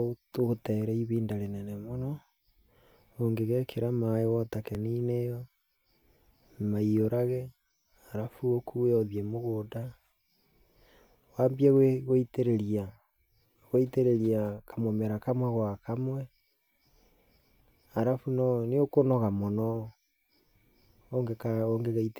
ũgũteere ibinda rĩnene mũno, ũngĩgekĩra maaĩ water can -inĩ ĩyo maiyũrage, arabu ũkuue ũthiĩ mũgũnda, wambie gũitĩrĩria kamũmera kamwe gwa kamwe, arabu nĩ ũkũnoga mũno, ũngĩgaitĩrĩria